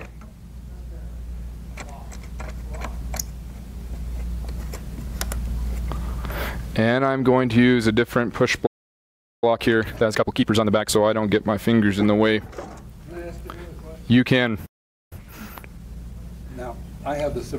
And I'm going to use a different push block here that has a couple keepers on the back so I don't get my fingers in the way. You can. Now, I have this